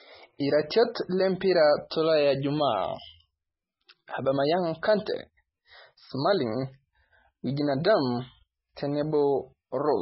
Iratiot le mpira tolaya Jumaa: Abamayang' Kante, Smalling, Wijnadum tenebo